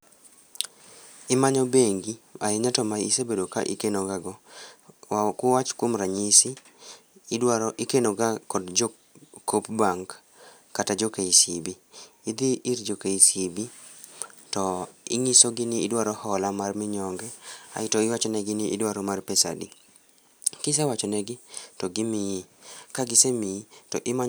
Imanyo bengi ahinya to ma isebedo ka ikeno ga go. Wawach kuom ranyisi, idwaro, idwaro, ikeno ga kod jo Coop bank kata jo KCB,idhi ir jo KCB tinyisogi nidwaro hola mar minyonge aito iwachonegi ni idwaro mar pesa adi, kisewacho negi to gimiyi. Ka gisemiyi to imanyo